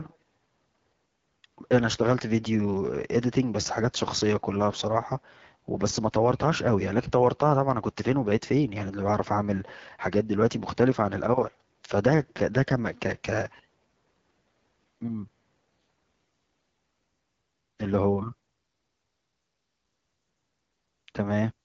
انا اشتغلت فيديو اديتنج بس حاجات شخصيه كلها بصراحه وبس ما طورتهاش قوي يعني لكن طورتها طبعا انا كنت فين وبقيت فين يعني اللي بعرف اعمل حاجات دلوقتي مختلفه عن الاول فده ك... ده كم ك... ك... مم. اللي هو تمام